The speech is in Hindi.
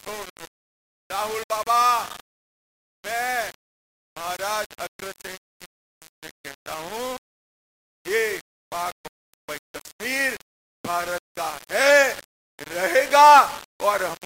छोड़ दो राहुल बाबा मैं महाराज अग्रसेन की भूमि से कहता हूं कि ये पाक ऑक्यूपाई कश्मीर भारत का है रहेगा और हम